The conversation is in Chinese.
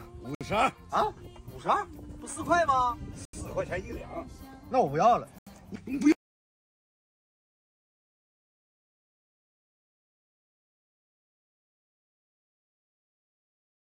五十二啊？五十二？不四块吗？四块钱一两。那我不要了。你不要。